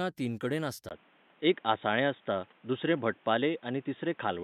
तीन कडेन आसतात. एक आसाळें आसता, दुसरें भटपालें आनी तिसरें खालवडें